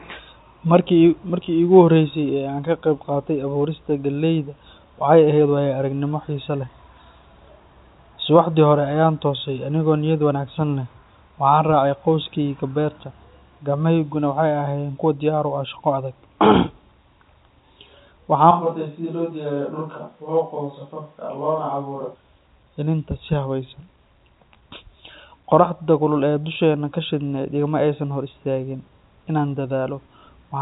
Markii ugu horreysay ee aan ka qeyb qaatay abuurista galleyda waxay ahayd waayo-aragnimo xiiso leh. Subaxii hore ayaan toosay anigoo niyad wanaagsan leh. Waxaan raacay qoyskayga beerta, gacmahayguna waxay ahaayeen kuwo diyaar u ah shaqo adag. Waxaan bartay sida loo diyaariyo dhulka, loo qodo safafka, loona abuuro iniinta si habeysan. Qorraxda kulul ee dusheenna ka shidneyd igama aysan hor istaagin inaan dadaalo.